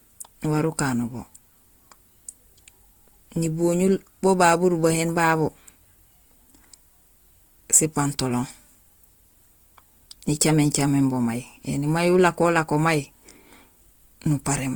nuwaar ukano bo, niboñul bo babu burubahéén babu; sipantelon, nicaméén caméén bo may éni may ulako ulako may nuparé